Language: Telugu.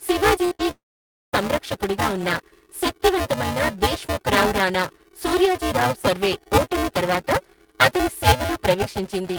శివాజీకి సంరక్షకుడిగా ఉన్న శక్తివంతమైన దేశ్ముఖ్ రావ్ రాణా సూర్యాజీరావు సర్వే ఓటమి తర్వాత అతని సేవలో ప్రవేశించింది.